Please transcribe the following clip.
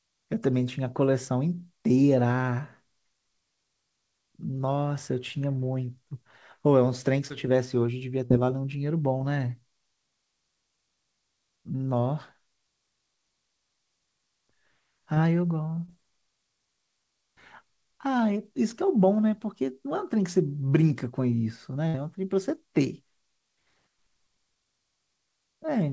Eu também tinha a coleção inteira. Nossa, eu tinha muito. Ou é uns trem que se eu tivesse hoje, devia até valer um dinheiro bom, né? Nó. Ah, eu gosto. Ah, é- isso que é o bom, né? Porque não é um trem que você brinca com isso, né? É um trem pra você ter. É,